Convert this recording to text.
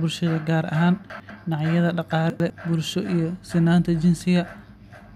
bulshada, gaar ahaan dhinacyada dhaqaale, bulsho iyo sinnaanta jinsiga.